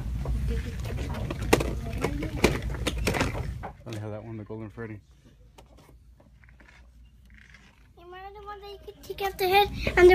Only have that one, the golden Freddy. You remember the one that you could take out the head and the